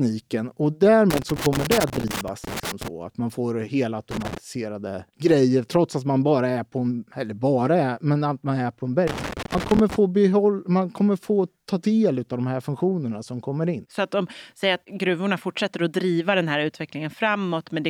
tekniken och därmed så kommer det att drivas liksom så att man får hela automatiserade grejer trots att man bara är på en, eller bara är, men att man är på en bergtäkt. Man kommer få behåll, man kommer få ta del av de här funktionerna som kommer in. Så att om, säg att gruvorna fortsätter att driva den här utvecklingen framåt men det